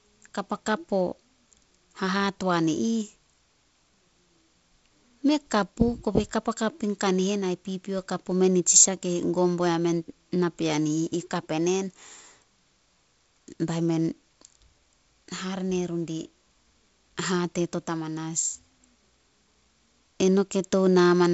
kapakap puo hahaton i ih, mei kap puh kobe kapakap puin kanihen ai pipio hakap pumen nitsi sah kei gom bo yamen napean i ih. I kap enen, bai men, hare ne run di hatetot hamanas. Eno ke tou na hamanas